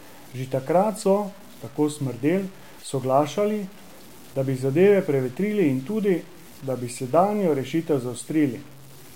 Že takrat so, tako Smrdelj, soglašali, da bi zadeve prevetrili in tudi, da bi sedanjo rešitev zaostrili.